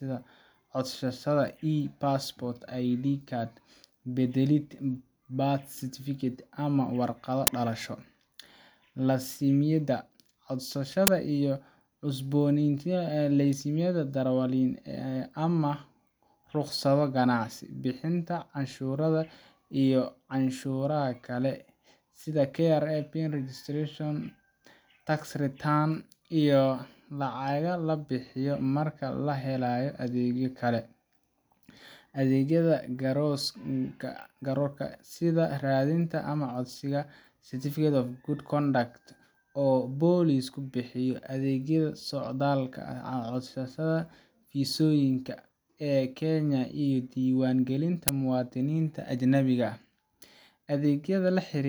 sida codsashada e-passport, ID card beddelid, birth certificate, ama warqado dhalasho. Laysimada: codsashada iyo cusboonaysiinta laysimada darawalnimada , ama rukhsado ganacsi. Bixinta cashuuraha iyo canshuuraha kale: sida KRA PIN registration, tax returns[cs[, iyo lacagaha la bixiyo marka la helayo adeegyo kale. Adeegyada garsoorka: sida raadinta ama codsiga Certificate of Good Conduct oo booliisku bixiyo. Adeegyada socdaalka: codsashada fiisooyinka ee Kenya, iyo diiwaan gelinta muwaadiniinta ajaanibta ah. Adeegyada la